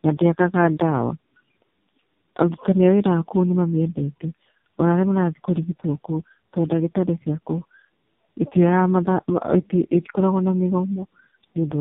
na ndĩagaga ndawa. Aruti a wĩra a kũu nĩ mamĩendete. Na arĩa marathiĩ kũrigitwo kũu, tondũ ndagĩtarĩ cia kũu, itikoragwo na mĩgomo, nĩũndũ